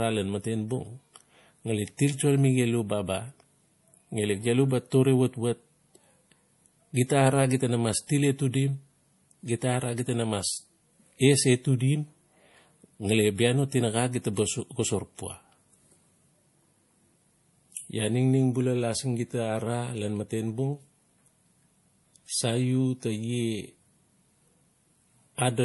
arara lan maten bung ngali tiltso mi gelu baba. Ngali gelu ba tore watwat gita arara gita na til etudim, gita arara gita na mas es etudim ngali bia no tinaxa gita ba suk xosar pua iaa ningning bula lan siin gita arara lan matenbung saiu u tu ie